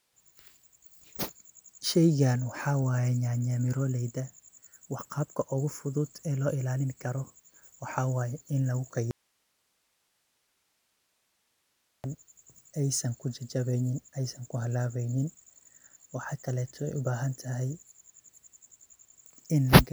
Sheygan waxaa waaye nyanya mirooleyda. Qaabka ugu fudud oo loo ilaalin karo, waxaa waaye in lagu keydiyo aysan ku jijabeynin, aysan ku halaaweynin. Waxa kaleeto ubaahantahay in la